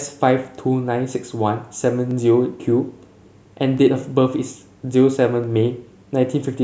five two nine six one seven zero Q and date of birth is zero seven May nineteen fifty